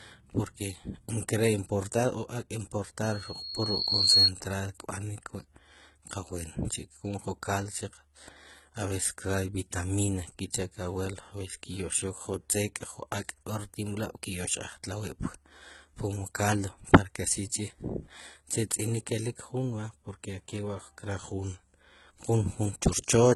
porque ankare' importado, ak' importado xuq pur ruk' concentrado kb'anik wi', qal bueno wi', kum ju caldo a veces trae vitaminas ki' cha ke ri abuelos a veces kyoqxoy ju tzek' ju ak' k'o rti'mlob' ki' yoqxaqaj tlawi' p pchpoom wu caldo para que así chi' ke tz'inik kelik jun porque kewa' kraj jun, jun chr choch,